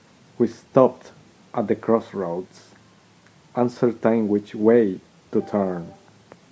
We stopped at the crossroads, uncertain which way to turn